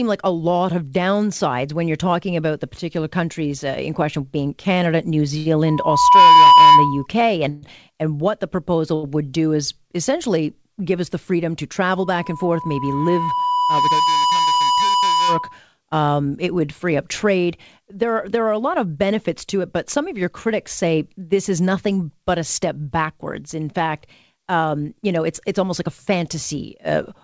like a lot of downsides when you're talking about the particular countries uh, in question being Canada, New Zealand, Australia, and the UK. And, and what the proposal would do is essentially give us the freedom to travel back and forth, maybe live uh, without doing the cumbersome paperwork. Um, it would free up trade. There are, there are a lot of benefits to it, but some of your critics say this is nothing but a step backwards. In fact, um, you know, it's it's almost like a fantasy. Uh,